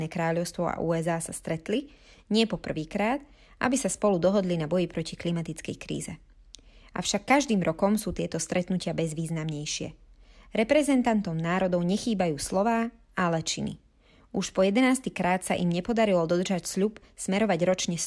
kráľovstvo a USA sa stretli, nie po prvýkrát, aby sa spolu dohodli na boji proti klimatickej kríze. Avšak každým rokom sú tieto stretnutia bezvýznamnejšie. Reprezentantom národov nechýbajú slová, ale činy. Už po 11. krát sa im nepodarilo dodržať sľub smerovať ročne 100